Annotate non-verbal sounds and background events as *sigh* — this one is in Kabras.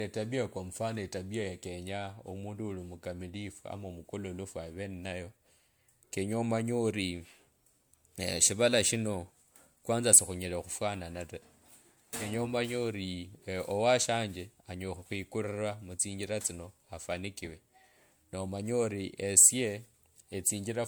etabiya kwa mfano etabiya ya kenya omundu uli omukamilifu ama omukololofu aveeninayo kenye omanye ori *hesitation* shivala shino kwanza shikhunyela khufwanana ta kenya omanye owe shanje onyela khwikurira mutsinjira tsino afanikiwe no omanye ori esie etsinjila